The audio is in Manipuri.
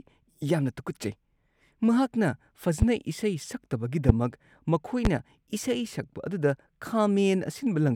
ꯌꯥꯝꯅ ꯇꯨꯀꯠꯆꯩ꯫ ꯃꯍꯥꯛꯅ ꯐꯖꯅ ꯏꯁꯩ ꯁꯛꯇꯕꯒꯤꯗꯃꯛ ꯃꯈꯣꯏꯅ ꯏꯁꯩ ꯁꯛꯄ ꯑꯗꯨꯗ ꯈꯥꯃꯦꯟ ꯑꯁꯤꯟꯕ